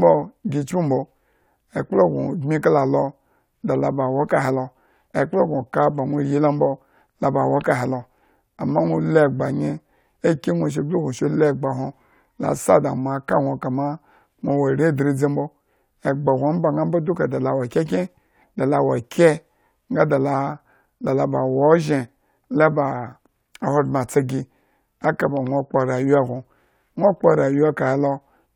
mbo gi chpi mbo, ekla gno mbye kala alo da ala aba wo ekahe lo, ama nwo lu egba anye, aki nwo su blukun su lu egba nhwo la sa da ma aka kama nwo wo are adridzi mbo, egba gno ombañaa mbo duka da wo kyekkyen, da la wo kye ngada la aba awo ozhen nga ba a ahogbren atsa gi eka ba nwo kpo rayuwa gi, nwo kpo rayuwa ekahelo